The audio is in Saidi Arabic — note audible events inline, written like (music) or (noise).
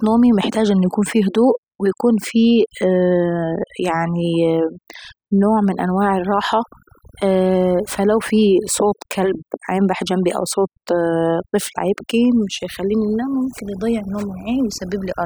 نوماي محتاج يكون فيه هدوء ويكون فيه (hesitation) يعنيي نوع من أنواع الراحة. فلو في صوط كلب بينبح جنباي او صوط طفل بيبكي مش بيلخيني اننام وممكن ايضيع النوم من عندي ويخلي عندي